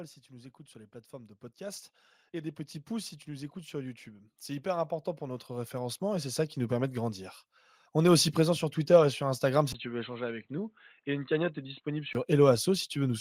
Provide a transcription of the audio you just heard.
si tu nous écoutes sur les plateformes de podcast et des petits pouces si tu nous écoutes sur YouTube. C'est hyper important pour notre référencement et c'est ça qui nous permet de grandir. On est aussi présent sur Twitter et sur Instagram si tu veux échanger avec nous. Et une cagnotte est disponible sur HelloAsso si tu veux nous